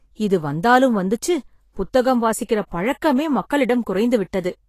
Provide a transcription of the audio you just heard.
இது வந்தாலும் வந்துச்சு, புத்தகம் வாசிக்கிற பழக்கமே மக்களிடம் குறைந்து விட்டது